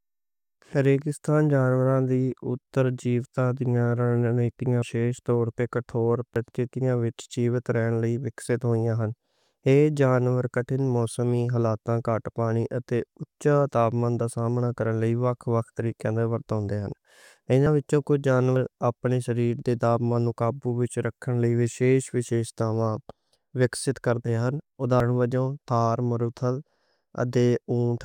ریگستانی جانوراں دیاں بقا رنّیتیاں وِچ وِشیش وِشیشٹائیں ہُندیاں نیں جو کٹھور پرستھتیاں وِچ جیون نوں سنبھال دیاں نیں۔ ایہہ رنّیتیاں پانی دی قِلّت، اوچے تابمان اتے دن-رات دے وڈّے پھیرے نال نِبھّن لئی بنیاں ہُندیاں نیں۔ کئی جانور شاریریک اتے ویوہارک انوکولن کر کے اپنے جسم دا تابمان سَنتُلن وِچ رکھدے نیں۔ ادھارن وجوں کُجھ پرجاتیاں